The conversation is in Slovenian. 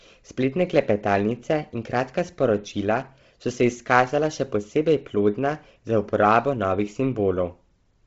Spletne klepetalnice in kratka sporočila so se izkazala še posebej plodna za uporabo novih simbolov.